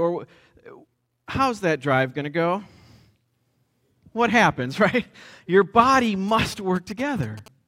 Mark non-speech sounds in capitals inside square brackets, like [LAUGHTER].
Or how's that drive going to go? What happens, [LAUGHS] right? Your body must work together.